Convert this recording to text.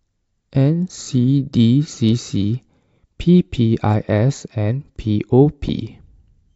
N C D C C P P I S and P O P